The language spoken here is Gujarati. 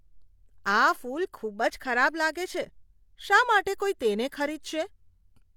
આ ફૂલ ખૂબ જ ખરાબ લાગે છે. શા માટે કોઈ તેને ખરીદશે?